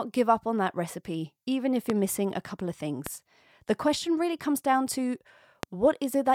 not give up on that recipe, even if you're missing a couple of things. The question really comes down to what is it that